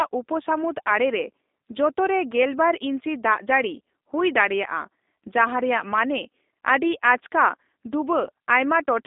ᱩᱯᱚᱥᱟᱹᱢᱩᱫ ᱟᱲᱮ ᱨᱮ ᱡᱚᱛᱚᱨᱮ ᱜᱮᱞᱵᱟᱨ ᱤᱧᱪᱤ ᱫᱟᱜᱡᱟᱹᱲᱤ ᱦᱩᱭ ᱫᱟᱲᱮᱭᱟᱜᱼᱟ, ᱡᱟᱦᱟᱸ ᱨᱮᱭᱟᱜ ᱢᱟᱱᱮ ᱟᱹᱰᱤ ᱟᱪᱠᱟ ᱰᱩᱵᱟᱹ ᱟᱭᱢᱟ ᱴᱚᱴᱷᱟ